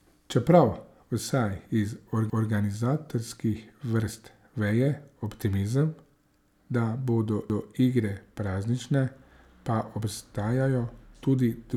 Čeprav vsaj iz organizatorskih vrst veje optimizem, da bodo igre praznične, pa obstajajo tudi